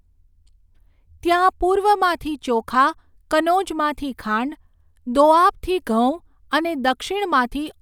ત્યાં પૂર્વમાંથી ચોખા, કનોજમાંથી ખાંડ, દોઆબથી ઘઉં અને દક્ષિણમાંથી